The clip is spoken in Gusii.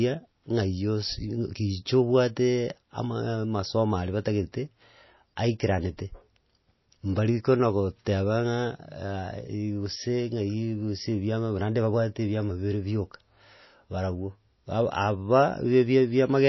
ng'ai osi gicha obwateeee amaaa amasomo aria batagete, aikeranete mbari kona goteba ng'a aah iii gose ng'ai gose ebiama bo, naende babwate ebiama bibere bioka, barobwo, abaa bie bie bia